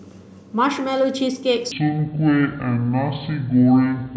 marshmallow cheesecake Soon Kueh and Nasi Goreng